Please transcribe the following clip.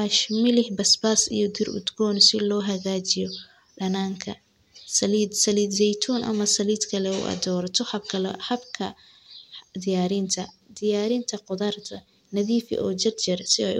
milix basbas iyo dir udgon si loohagajiyo dananka salid zeitun ama salid kale aad doorata habka diyarinta. Diyarinta qudarta nadiif u jarjar si ay